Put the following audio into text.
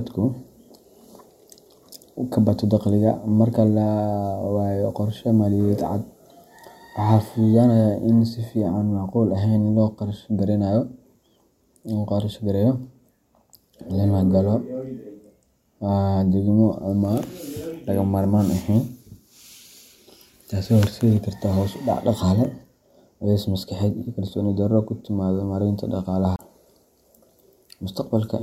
ka bato dakhliga. Marka la waayo qorshe maaliyadeed cad, waxaa fududaanaya in si aan macquul ahayn loo kharash gareeyo, lana galo deymo aan lagama maarmaan ahayn, taasoo horseedi karta hoos u dhac dhaqaale, culays maskaxeed iyo kalsooni darro ku timaadda maareynta dhaqaalaha mustaqbalka.